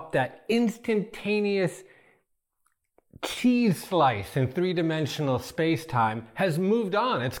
that instantaneous cheese slice in three dimensional space time has moved on, it's